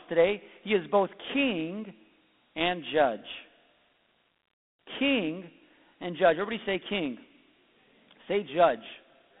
today, he is both king and judge. King and judge. Everybody say king. Say judge.